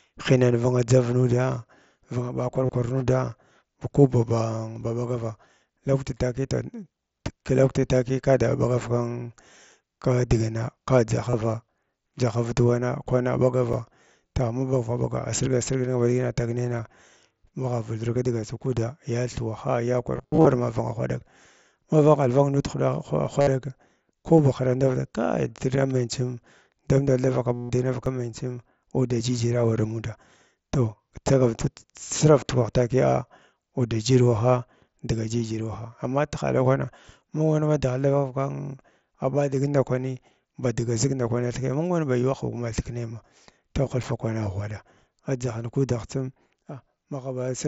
vanga dʒavg uda vanga ɓa kwar kwar nuda koba bau ba ɓagava lakwti takiy jak lakwah takiya kabada ɓagava kin kin nidigna ka dʒahava dʒahavtuwa wana kwang bagava ma ɓagava ɓaga asirga sirg ba dum nidigi ina tag nayna maghe valtr kdga ʒig kuda ya thuwaha ya kwar kwar kuwar mavana hwaɗag me vanghit vang nud huɓa hwadagn ko ba hra andavgan kai thra menye tsin ndan-ndal davaka digina vaka meng tsim uuda jijira wara anuda toh tsa sirav tukwah takiya uda jira uwaha dga jijiri ma dighal dvacaka kwana mung wani ma gighal dvavaka ɓa digin ndakwanii badiga zig ndakwani athiknaya atung wan bada huɓg athiknayna toh hulfa kwana ghwaɗa adʒahant kudagh tsim